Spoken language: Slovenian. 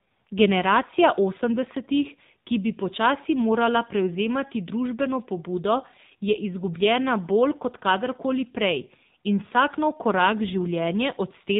Generacija osemdesetih, ki bi počasi morala prevzemati družbeno pobudo, je izgubljena bolj kot kadarkoli prej in vsak nov korak v življenje odstira